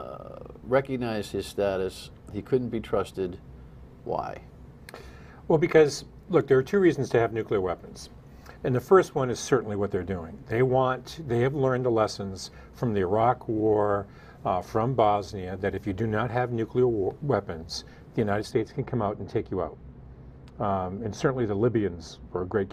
recognize his status he couldn't be trusted. Why? Well, because, look, there are two reasons to have nuclear weapons. And the first one is certainly what they're doing. They want, they have learned the lessons from the Iraq War, uh, from Bosnia, that if you do not have nuclear war- weapons, the United States can come out and take you out. Um, and certainly the Libyans were a great